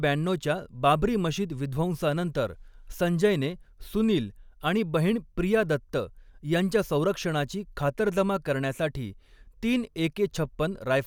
ब्याण्णऊच्या बाबरी मशीद विध्वंसानंतर, संजयने सुनील आणि बहीण प्रिया दत्त यांच्या संरक्षणाची खातरजमा करण्यासाठी तीन एके छप्पन